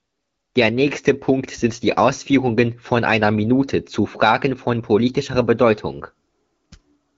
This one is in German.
Der nächste Punkt sind die Ausführungen von einer Minute zu Fragen von politischer Bedeutung.